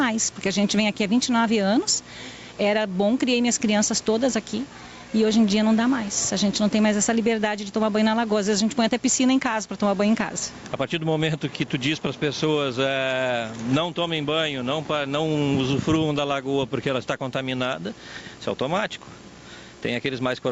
mais, porque a gente vem aqui há 29 anos, era bom, criei minhas crianças todas aqui. E hoje em dia não dá mais. A gente não tem mais essa liberdade de tomar banho na lagoa. Às vezes a gente põe até piscina em casa para tomar banho em casa. A partir do momento que tu diz para as pessoas é, não tomem banho, não, não usufruam da lagoa porque ela está contaminada, isso é automático. Tem aqueles mais